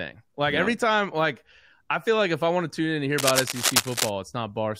thing. Like yeah. every time, like I feel like if I want to tune in and hear about SEC football, it's not Barstool,